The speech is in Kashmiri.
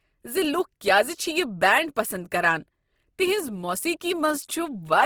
زِ لکھ کیازِ چھ یہ بینڈ پسند کران۔ تہنٛز موسیقی منز چھُ